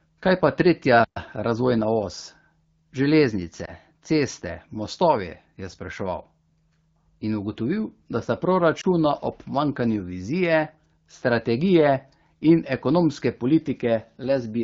Kaj pa tretja razvojna os, železnice, ceste, mostovi, je spraševal in ugotovil, da sta proračuna ob pomanjkanju vizije, strategije in ekonomske politike le zbir